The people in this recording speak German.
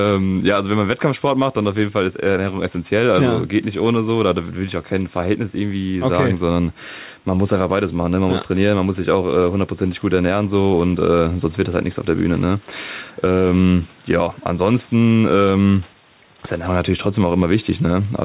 Ähm, ja, also wenn man Wettkampfsport macht, dann auf jeden Fall ist Ernährung essentiell. Also ja. geht nicht ohne so. Da will ich auch kein Verhältnis irgendwie okay. sagen, sondern man muss einfach beides machen. Ne? Man ja. muss trainieren, man muss sich auch äh, hundertprozentig äh, gut ernähren so und äh, sonst wird das halt nichts auf der Bühne. Ne? Ähm, ja, ansonsten. Ähm, ist Ernährung natürlich trotzdem auch immer wichtig, ne?